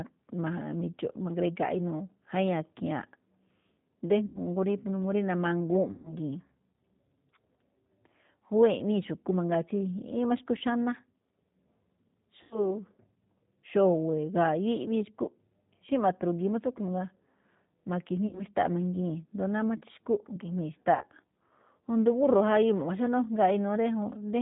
mi̱dxo̱ꞌ ma̱ngriga̱a̱ꞌ inuu̱, jañii a̱kia̱a̱nꞌ déjngó. N uu rí namanguu̱nꞌ mangii̱n. Júwá iꞌwíin xu̱kú mangaa tsí, i̱ꞌwíin máꞌ xu̱kú xáná, xo̱we̱, ga̱yú i̱ꞌwíin xu̱kú, xí ma̱tru̱gi̱i̱n máꞌ tsúꞌkhue̱n mangaa, ma̱ki̱jmii̱n máꞌ xtáa mangii̱n, asndo náá máꞌ tsí xu̱kú ma̱ki̱jmii̱ xtáaꞌ asndo búrro̱ jayu, ma̱xánújngaaꞌ inuu rí